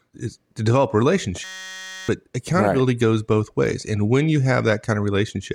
is to develop a relationship, But accountability right. goes both ways. And when you have that kind of relationship